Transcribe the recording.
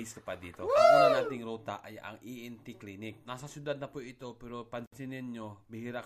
space ka pa dito. Woo! Ang una nating ruta ay ang ENT Clinic. Nasa syudad na po ito pero pansinin nyo, bihira